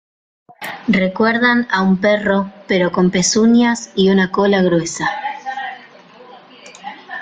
Recuerdan a un perro, pero con pezuñas y una cola gruesa.